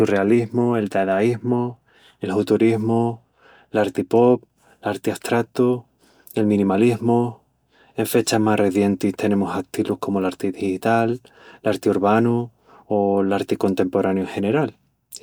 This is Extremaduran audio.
surrealismu, el dadaísmu, el huturismu, l'arti pop, l'arti astratu, el minimalismu... En fechas más rezientis tenemus astilus comu l'arti digital, l'arti urbanu o l'arti contemporaniu en general.